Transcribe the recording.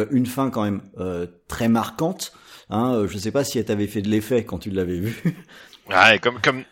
euh, une fin quand même euh, très marquante. Hein, euh, je ne sais pas si elle t'avait fait de l'effet quand tu l'avais vue. comme comme